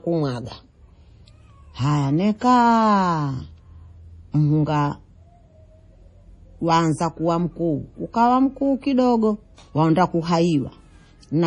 kumaga. Haya nekaaa mhuhunga. Waanza kuwa mkuu. Kukawa mkuu kidogo, wanda kuhaiwa. Na